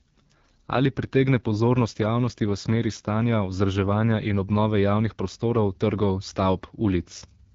Ali pritegne pozornost javnosti v smeri stanja, vzdrževanja in obnove javnih prostorov, trgov, stavb, ulic?